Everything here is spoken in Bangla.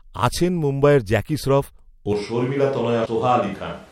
আছেন মুম্বইয়ের জ্যাকি শ্রফ, ও শর্মিলা তনয়া সোহা আলি খান